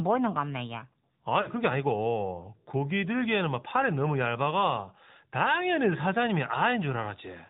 보이는가 없네 야 아니 그게 아니고 고기 들기에는 막 뭐 팔이 너무 얇아가 당연히 사장님이 아닌줄 알았지.